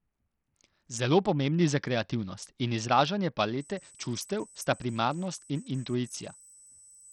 Zelo pomembni za kreativnost in izražanje palete čustev sta primarnost in intuicija.